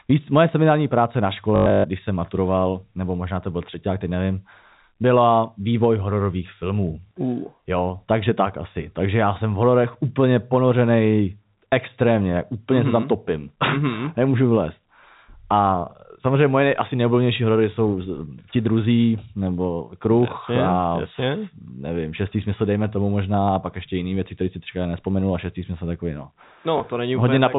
víc, moje seminární práce na škole, když jsem maturoval, nebo možná to byl třetí, teď nevím, byla vývoj hororových filmů. Uh. Jo, takže tak asi. Takže já jsem v hororech úplně ponořený extrémně, úplně mm-hmm. se tam mhm. topím. Mm-hmm. Nemůžu vlézt. A samozřejmě moje asi nejoblíbenější horory jsou ti druzí, nebo kruh jasně, a jasně. nevím, šestý smysl dejme tomu možná, a pak ještě jiný věci, které si třeba nespomenul a šestý smysl takový, no. No, to není úplně Hodně tak...